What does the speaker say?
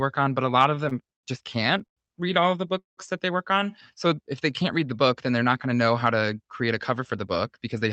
work on, but a lot of them just can't read all of the books that they work on. So if they can't read the book, then they're not going to know how to create a cover for the book because they